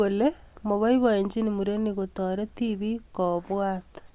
kole mababainchin murenik kotariti tipik ko bwaat